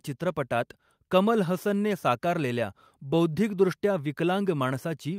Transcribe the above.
चित्रपटात कमल हसनने साकारलेल्या बौद्धिकदृष्ट्या विकलांग माणसाची